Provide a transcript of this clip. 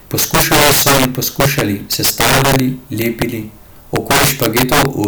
Poskušali so in poskušali, sestavljali, lepili, okoli špagetov